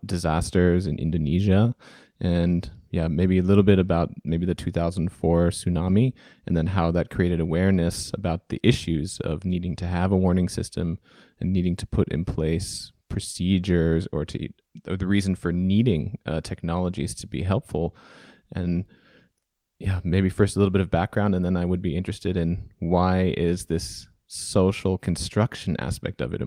disasters in Indonesia and yeah, maybe a little bit about maybe the 2004 tsunami and then how that created awareness about the issues of needing to have a warning system and needing to put in place procedures or to or the reason for needing uh, technologies to be helpful and yeah maybe first a little bit of background and then i would be interested in why is this social construction aspect of it